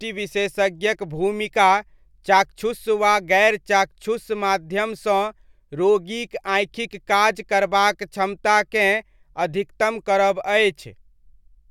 विशेषज्ञक भूमिका चाक्षुष वा गैर चाक्षुष माध्यमसँ रोगीक आँखिक काज करबाक क्षमताकेँ अधिकतम करब अछि।